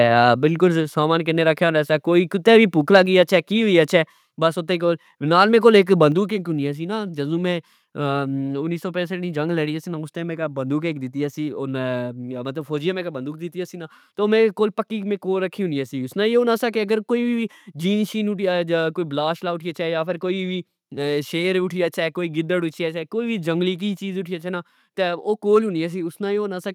تہ بلکل سامان رکھیا ہونا سا کتہ وی پکھ لگ جئے کیہوئی نال میکول اک بندوک ہونی سی نا ,جدو میں انی سو پینسٹھ نی جنگ لڑی سی نا ,اس ٹئم مکی بندوک اک دتی یا سی انا فوجیاں مکی بندوق دتی سی تہ او میں کول پکی کول رکھی ہونی سی. اسنا یہ ہونا سا کہ اگر کوئی وی جن شن یا بلا شا اٹھی اچھہ یا کوئی وی شیر اٹھی اچھہ کوئی گدڑ اٹھی اچھہ کوئی وی جنگلی چیز اٹھی اچھہ نا تہ او کول ہونی سی اسنا اے ہونا سی